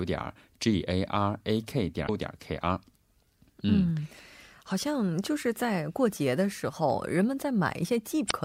点 G A R A K 点 O 点 K R，嗯。好像就是在过节的时候，人们在买一些祭可